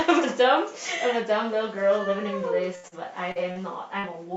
I'm a dumb I'm a dumb little girl living in bliss but I am not I'm a